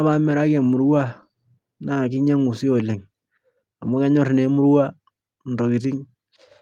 pee amiraki oleng, amu kenyor naa emurua ntokitn,